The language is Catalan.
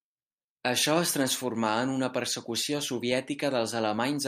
Això es transformà en una persecució soviètica dels alemanys